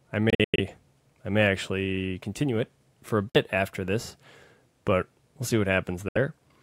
I may I may actually continue it for a bit after this, but we'll see what happens there.